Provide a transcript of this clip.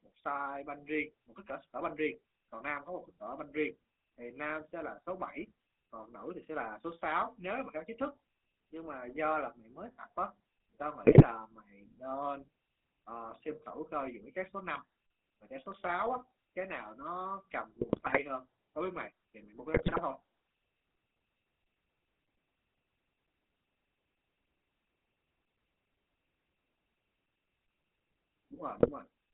một size banh riêng một kích cỡ, cỡ banh riêng còn nam có một kích cỡ banh riêng thì nam sẽ là số bảy còn nữ thì sẽ là số 6 nếu mà theo chính thức nhưng mà do là mày mới tập á thì tao nghĩ là mày nên ờ, xem thử coi giữa trái số 5 và trái số 6 á trái nào nó cầm vừa tay hơn đối với mày thì mày mua cái trái đó thôi đúng rồi đúng rồi